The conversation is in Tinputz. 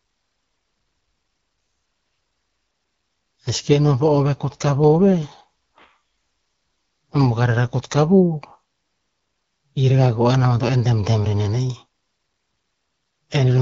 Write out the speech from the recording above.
E seke noh po o veh kotkavov veh, kom pokah rakah kotkavu, i rakah koeh anamban to enn demdem rer nen a-ih, enn ver o